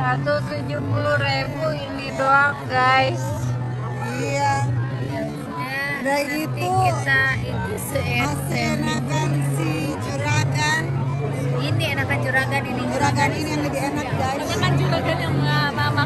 170 ribu ini doang guys iya udah gitu kita itu se masih enakan si juragan ini enakan juragan ini juragan, ini yang lebih enak iya. guys enakan juragan yang mama